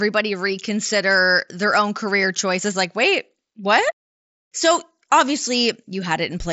everybody reconsider their own career choices. Like, wait, what? So obviously you had it in